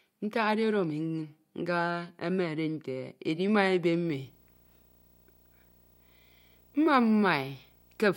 Ntak edi oro ami nkemekdee nte edima ebe mmi, mma mma e ke